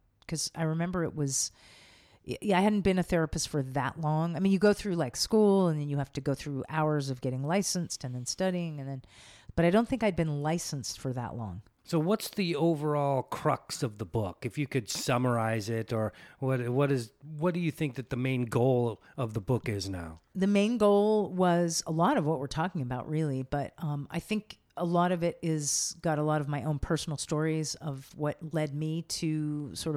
because I remember it was yeah, I hadn't been a therapist for that long. I mean, you go through like school and then you have to go through hours of getting licensed and then studying and then, but I don't think I'd been licensed for that long. So, what's the overall crux of the book? If you could summarize it, or what what is what do you think that the main goal of the book is now? The main goal was a lot of what we're talking about, really, but um, I think a lot of it is got a lot of my own personal stories of what led me to sort